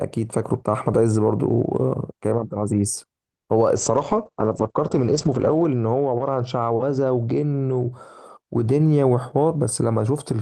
اكيد فاكره بتاع احمد عز برضو وكريم عبد العزيز هو الصراحه انا فكرت من اسمه في الاول ان هو عباره عن شعوذه وجن و... ودنيا وحوار بس لما شفت